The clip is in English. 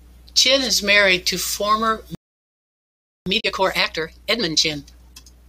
Chen is married to former MediaCorp actor Edmund Chen.